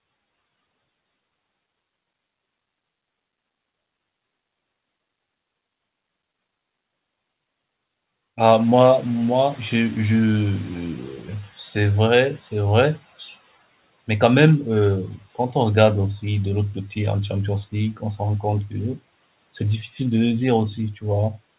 Ah, moi, moi, je, je, euh, c'est vrai, c'est vrai, mais quand même, euh, quand on regarde aussi de l'autre côté en Champions League, on se rend compte que c'est difficile de le dire aussi, tu vois.